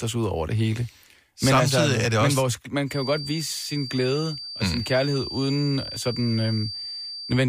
ud over det hele. Men altså, Samtidig altså, er det også... Men vores, man kan jo godt vise sin glæde og mm. sin kærlighed, uden sådan øhm,